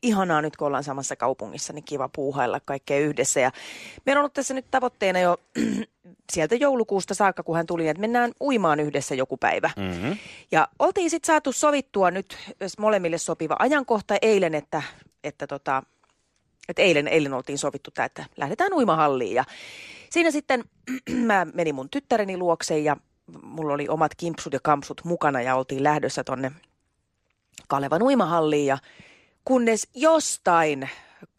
ihanaa nyt kun ollaan samassa kaupungissa, niin kiva puuhailla kaikkea yhdessä. Ja meillä on ollut tässä nyt tavoitteena jo sieltä joulukuusta saakka, kun hän tuli, että mennään uimaan yhdessä joku päivä. Mm-hmm. Ja oltiin sitten saatu sovittua nyt molemmille sopiva ajankohta eilen, että, että tota, että eilen, eilen oltiin sovittu tämä, että lähdetään uimahalliin ja Siinä sitten mä menin mun tyttäreni luokse ja mulla oli omat kimpsut ja kampsut mukana ja oltiin lähdössä tonne Kalevan uimahalliin ja kunnes jostain